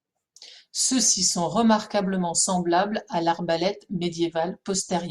Ceux-ci sont remarquablement semblables à l'arbalète médiévale postérieure.